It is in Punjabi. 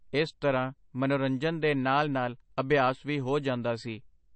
ਇਸ ਤਰ੍ਹਾਂ ਮਨੋਰੰਜ਼ਨ ਦੇ ਨਾਲ ਨਾਲ ਅਭਿਆਸ ਵੀ ਹੋ ਜਾਂਦਾ ਸੀ.